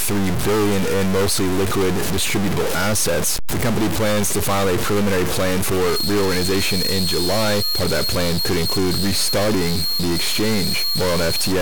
billion in mostly liquid distributable assets. The company plans to file a preliminary plan for reorganization in July. Part of that plan could include restarting the exchange. More on FTX,